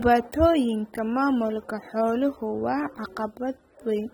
Dhibaatooyinka maamulka xooluhu waa caqabad weyn.